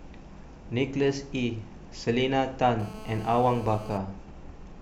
Nicholas Ee Selena Tan and Awang Bakar